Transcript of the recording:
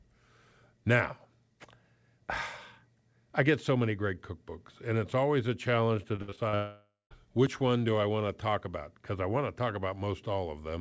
Now, I get so many great cookbooks, and it's always a challenge to decide which one do I want to talk about because I want to talk about most all of them.